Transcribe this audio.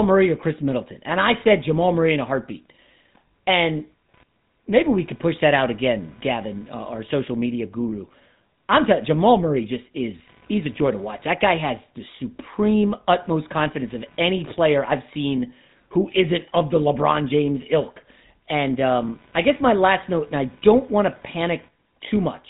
Murray or Khris Middleton, and I said Jamal Murray in a heartbeat. And maybe we could push that out again, Gavin, uh, our social media guru. I'm telling Jamal Murray just is he's a joy to watch. That guy has the supreme utmost confidence of any player I've seen who isn't of the LeBron James ilk. And um, I guess my last note, and I don't want to panic too much.